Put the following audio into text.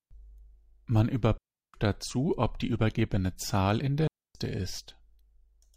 Man überprüft dazu, ob die übergebene Zahl in der Liste ist.